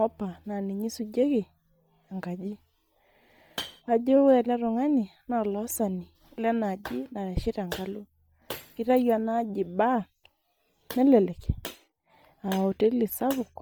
Mopa naa ninye eisujieki enkaji .Naa kajo ore ele tungani naa olaasani naitashito tenkalo. Keitayu enaaji bar nelelek a oteli sapuk